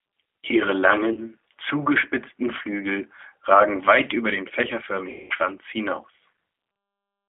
Ihre langen, zugespitzten Flügel ragen weit über den fächerförmigen Schwanz hinaus.